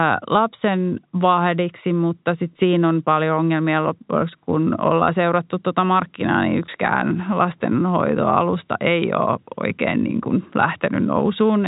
lapsen vahdiksi, mutta sit siinä on paljon ongelmia lopuksi, kun ollaan seurattu tuota markkinaa, niin yksikään lastenhoitoalusta ei ole oikein niin kuin lähtenyt nousuun,